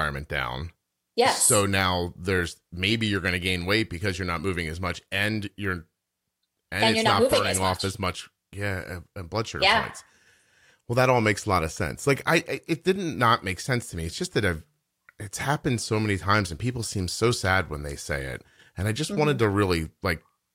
requirement down. Yes. So now there's maybe you're going to gain weight because you're not moving as much and you're and, and it's you're not, not burning as off as much yeah and blood sugar yeah. points. Well, that all makes a lot of sense. Like I, I, it didn't not make sense to me. It's just that I've it's happened so many times and people seem so sad when they say it. And I just mm-hmm. wanted to really like